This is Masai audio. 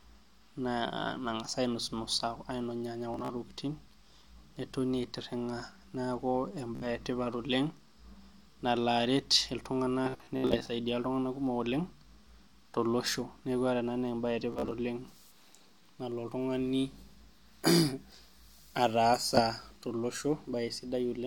nankas ainosinasa enyaanya kuna tokitin netoni aitirinka, neeku embae etipata oleng' nalo aret iltunganak nelo aisaidia iltunganak kumok oleng' tolosho. Neeku ore ena naa embae etipata oleng' nalo oltungani ataasa tolosho naa sidai